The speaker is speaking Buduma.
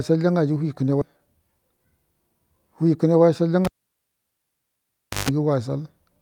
ashalya nga whi kənegoi whi kəne goi ashalya nga ngagu ashall